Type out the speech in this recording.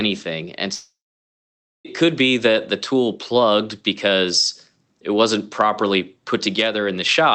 anything. And it could be that the tool plugged because it wasn't properly put together in the shop.